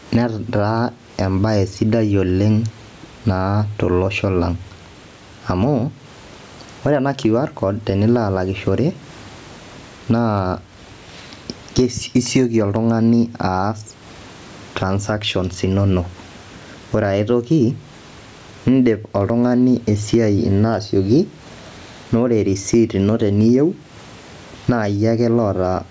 netaa embaye sidai oleng naa tolosho lang amu ore ena Qr code naalakishore naa isioki oltung'ani aas transactions inonok ore aaitoki indiip oltung'ani esiai ino aasioki naa ore e receipt ino teniyieu naa iyie ake loota